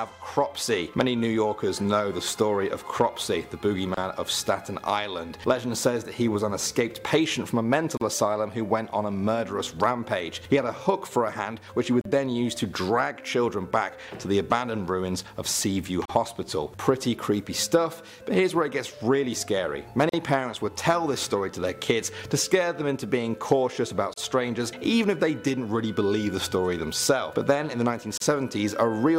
Cropsey. Many New Yorkers know the story of Cropsey, the boogeyman of Staten Island. Ireland. Legend says that he was an escaped patient from a mental asylum who went on a murderous rampage. He had a hook for a hand which he would then use to drag children back to the abandoned ruins of Seaview Hospital. Pretty creepy stuff, but here's where it gets really scary. Many parents would tell this story to their kids to scare them into being cautious about strangers even if they didn't really believe the story themselves. But then in the 1970s a real